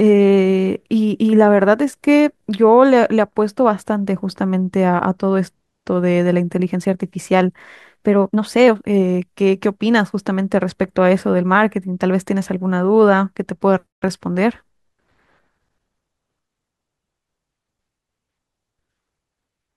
Eh, y, y la verdad es que yo le, le apuesto bastante justamente a, a todo esto de, de la inteligencia artificial, pero no sé, eh, ¿qué, qué opinas justamente respecto a eso del marketing? Tal vez tienes alguna duda que te pueda responder.